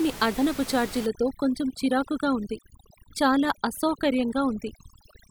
అదనపు ఛార్జీలతో కొంచెం చిరాకుగా ఉంది, చాలా అసౌకర్యంగా ఉంది.